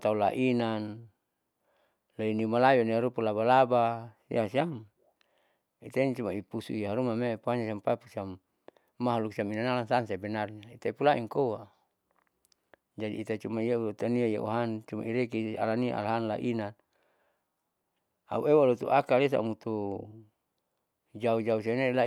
tau lainan loini malayu inarupanam laba laba siam sian iataen cuma ipusu iaharumee ponya siam papati siam malu siam inanalan san sebenarnya ita'e pulainkoa jadi ita cuma iyaeu lotonia iyauhan cuma ireke sialania alahan laina. auewa loto aka lesa amutu jau jauh siane